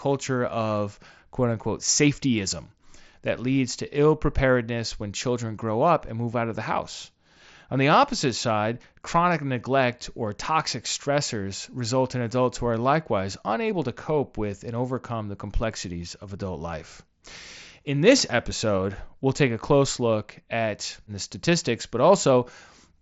culture of quote unquote safetyism that leads to ill preparedness when children grow up and move out of the house. On the opposite side, chronic neglect or toxic stressors result in adults who are likewise unable to cope with and overcome the complexities of adult life. In this episode, we'll take a close look at the statistics, but also